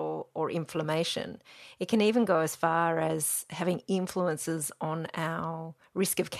or, or inflammation. It can even go as far as having influences on our risk of